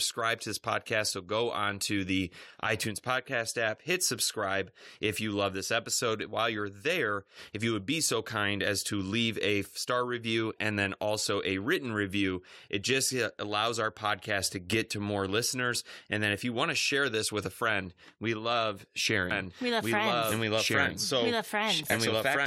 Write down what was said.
subscribe to this podcast. So go on to the iTunes podcast app, hit subscribe if you love this episode. While you're there, if you would be so kind as to leave a star review and then also a written review, it just uh, allows our podcast to get to more listeners. And then if you want to share this with a friend, we love sharing. We love friends. And we love friends. So, ex facto,